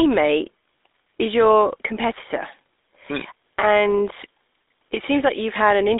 teammate is your competitor. Mm. And it seems like you've had an